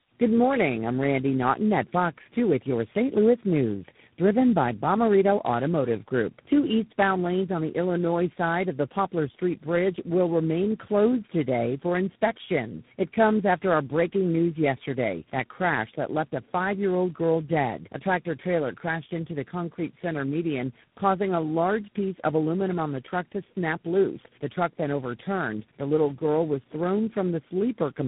Good morning. I'm Randi Naughton at Fox 2 with your St. Louis news, driven by Bommarito Automotive Group. Two eastbound lanes on the Illinois side of the Poplar Street Bridge will remain closed today for inspections. It comes after our breaking news yesterday that crash that left a five year old girl dead. A tractor trailer crashed into the concrete center median, causing a large piece of aluminum on the truck to snap loose. The truck then overturned. The little girl was thrown from the sleeper